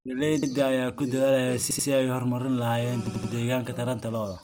Beeralayda ayaa ku dadaalaya sidii ay u horumarin lahaayeen deegaanka taranta lo'da.